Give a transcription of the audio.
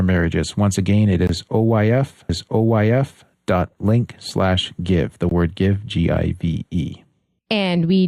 marriages. Once again, it is oyf.link slash give, the word give, G I V E. And we